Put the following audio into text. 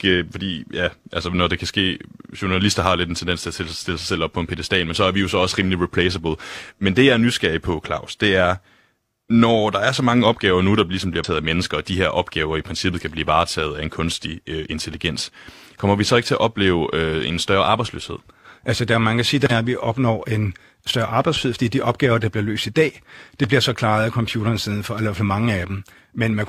øh, fordi ja, altså, når det kan ske, journalister har lidt en tendens til at stille sig selv op på en pedestal, men så er vi jo så også rimelig replaceable. Men det, jeg er nysgerrig på, Claus, det er, når der er så mange opgaver nu, der ligesom bliver varetaget af mennesker, og de her opgaver i princippet kan blive varetaget af en kunstig øh, intelligens, kommer vi så ikke til at opleve øh, en større arbejdsløshed? Altså, der er, man kan sige, der er, at vi opnår en større arbejdsløshed, fordi de opgaver, der bliver løst i dag, det bliver så klaret af computeren siden for, eller for mange af dem. Men man